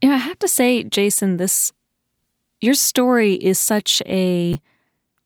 Yeah, I have to say, Jason, this your story is such a